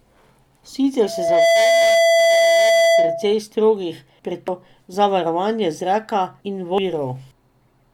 Sicer se zavzema za uvedbo precej strogih predpisov za varovanje zraka in virov.